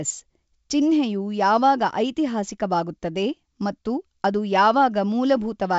ಚಿಹ್ನೆಯು ಯಾವಾಗ ಐತಿಹಾಸಿಕವಾಗುತ್ತದೆ ಮತ್ತು ಅದು ಯಾವಾಗ ಮೂಲಭೂತವಾಗಿ